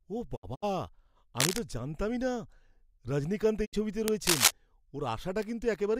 ওঃ বাবা! আমি তো জানতামই না রজনীকান্ত ছবিতে রয়েছেন। ওঁর আসাটা কিন্তু একেবারেই